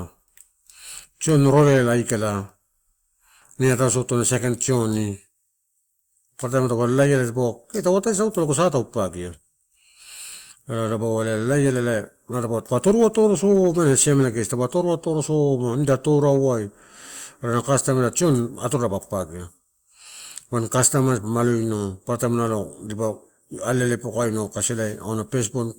tioni rorela aikala ine ataisauto saikain tioni, paparataim taupe lalaila dipaua kee tau ataisauto lago u tuu papagia ela dapaua lalaila ela dopaua pa toru atoroso ma eh siamela gesi, taupe toru atoro so tuu papagia wain, custom dipalama aloino pa paparataim dipa ale ale pokaino kasi auna firstborn